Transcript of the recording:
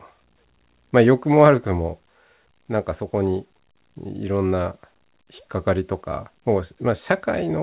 まあ良くも悪くもなんかそこにいろんな引っかかりとかを、まあ、社会の